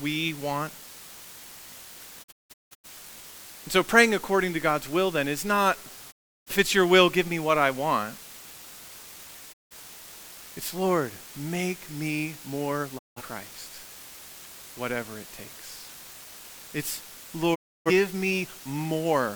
we want. And so praying according to God's will then is not, if it's your will, give me what I want. It's Lord, make me more Christ, whatever it takes. It's Lord, give me more